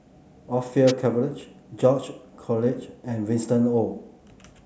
Orfeur Cavenagh George Collyer and Winston Oh